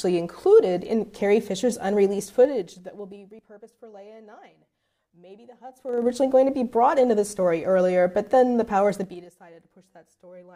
included in Carrie Fisher's unreleased footage that will be repurposed for Leia 9. Maybe the Hutts were originally going to be brought into the story earlier, but then the powers that be decided to push that storyline